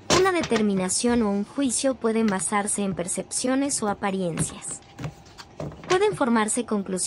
Una determinación o un juicio pueden basarse en percepciones o apariencias. Pueden formarse conclusiones